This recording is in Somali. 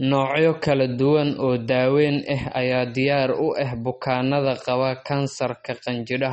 Noocyo kala duwan oo daaweyn ah ayaa diyaar u ah bukaanada qaba kansarka qanjidhada